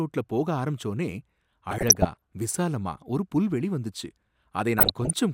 ரோட்டுல போக ஆரம்பிச்சோனே, அழகா, விசாலமா ஒரு புல்வெளி வந்துச்சு, அதை நான் கொஞ்சம்கூட